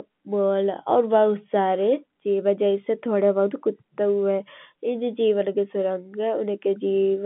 मोल और बहुत सारे जीव हैं जैसे थोड़े बहुत कुताउ हैं। इन जीव्न की सुरंगे उनके जीवन